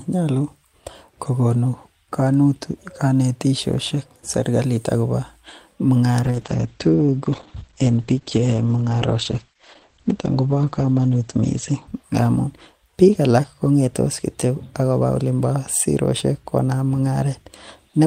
nyalu kokonu kanetisosiek serkali mung'aret age tugul. En bik cheyae mung'arosiek niton koba kamanut missing ngamun bik alak kongetos kityo akoba olimbo sirosiek ih konam mung'aret